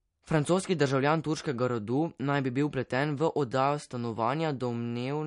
Francoski državljan turškega rodu naj bi bil vpleten v oddajo stanovanja domnevnemu